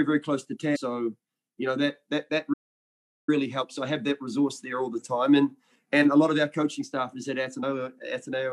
very close to Tab, so you know that that that really helps. I have that resource there all the time, and and a lot of our coaching staff is at Ateneo, Ateneo